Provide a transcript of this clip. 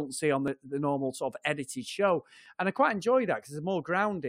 don't see on the, the normal sort of edited show. And I quite enjoy that because it's more grounded.